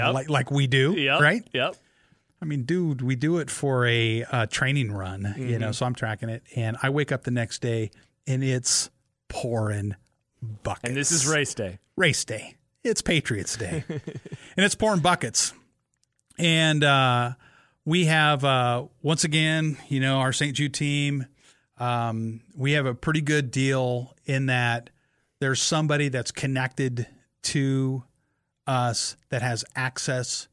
know, like, like we do. Yeah. Right. Yep. I mean, dude, we do it for a uh, training run, mm-hmm. you know, mm-hmm. so I'm tracking it and I wake up the next day and it's pouring buckets. And this is race day. Race day. It's Patriots Day. and it's pouring buckets. And uh, we have, uh, once again, you know, our St. Jude team um, we have a pretty good deal in that there's somebody that's connected to us that has access